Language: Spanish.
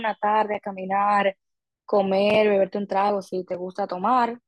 una tarde a caminar, comer, beberte un trago si te gusta tomar,